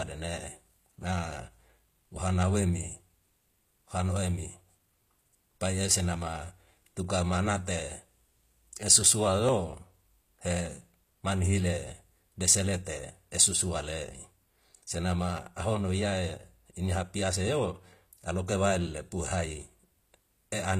dane na wahana welni han oimi payese nama tuka mana te esusua lo man hile deselep te esusua le. Senama aho nia ini hapiyasa yowo aloka wae lepu hai